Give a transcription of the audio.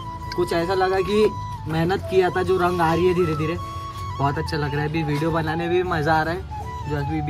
कुछ ऐसा लगा कि मेहनत किया था जो रंग आ रही है धीरे धीरे बहुत अच्छा लग रहा है अभी वीडियो बनाने में भी मज़ा आ रहा है जो अभी